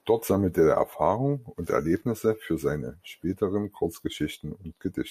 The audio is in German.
Dort sammelte er Erfahrungen und Erlebnisse für seine späteren Kurzgeschichten und Gedichte.